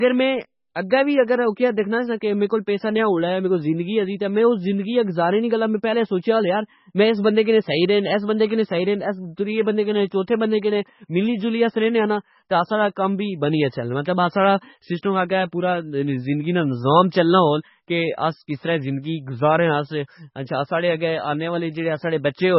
میں اگہ وی اگر او کیا دیکھنا سا نا کہ میرے کول پیسا نے ہون لگا میرے کول زندگی ہوسی میں او زندگی گزارے نی گلہ پہلے سوچیا ہویا میں ایس بندےکے سہی رے، ایس بندےکی سہی رے، ایس تریے بندے کنے ،چوتھے بندے کنے ملی جلی آس رہنے آ نا تہ اسا نا کم وی بنی گچھہ مطلب اسا نا سسٹم اگہ پورا ذندگی نا نظام چلنا ہول اسا کسطرع زندگی گزارا اس اسا آنے والے اگہ بچے